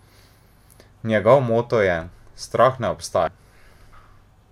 Njegov moto je: "Strah ne obstaja".